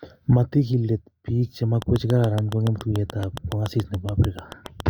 Matiki let bik chemamakwech che kararan kongem tuyet ap kongasis nebo Afrika